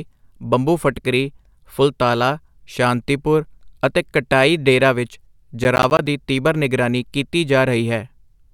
ਬੰਬੂ-ਫ਼ਟਿਕਰੀ, ਫੁਲਤਾਲਾ, ਸ਼ਾਂਤੀਪੁਰ ਅਤੇ ਕਟਾਈ-ਡੇਰਾ ਵਿੱਚ ਜਰਾਵਾ ਦੀ ਤੀਬਰ ਨਿਗਰਾਨੀ ਕੀਤੀ ਜਾ ਰਹੀ ਹੈ।